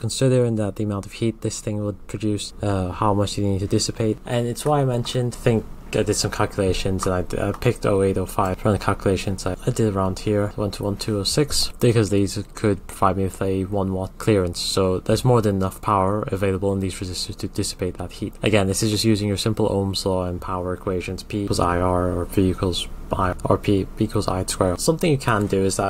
consider in that the amount of heat this thing would produce, uh, how much you need to dissipate. And it's why I mentioned think I did some calculations and I, I picked 0805 from the calculations I, I did around here, 121206, because these could provide me with a 1 watt clearance. So there's more than enough power available in these resistors to dissipate that heat. Again, this is just using your simple Ohm's law and power equations, P equals IR or V equals I or P equals I squared. Something you can do is that